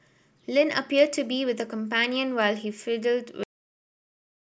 Lin appeared to be with a companion while he fiddled with